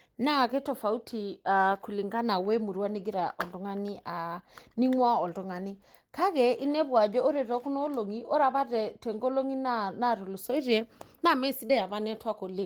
ki tofauti kulingana we murua nigira oltung'ani aa, ninng'uaa oltungani. kake inepu aja ore kuna olong'i .ore apa tenkolong'i, naatulusoitie, naa mme sidai apa, network oleng,